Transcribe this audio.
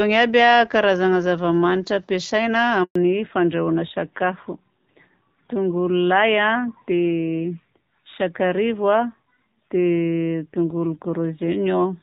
aby a karazagna zavamagnitra ampiasaigna amin'ny fandrahoagna sakafo: tongolo lay a, dia sakarivo a, dia tongolo gros oignons.